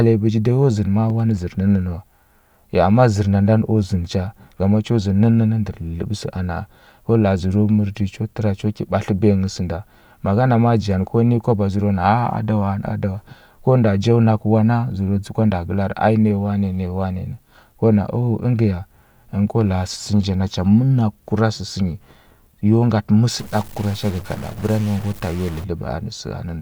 Ale bəji da yo zənə ma a wanə zər nən nə wa, ya ama zər nda ndani u zənə cha, ngama cho zənə nən nə nə ndər dlədləɓə sə a na a. Ko la a zərəu mərtə cho təra cho ki ɓatləbiya nghə sənda. Ma ga na ma a janə ko nə nyi kwaba, zərəu na a a a da wa da wa. Ko nda jawa nakə wana? Zərəu dzəgwa nda gəlari ai naya wani naya wani na. Ko na o əngə ya. :ungə ko la a səsə nyi ja, nacha ngə mənakura səsə nyi. Yo ngatə məsəɗakura cha gagaɗa, bəra naya ngo ta i yo dlədləɓə anə sə anə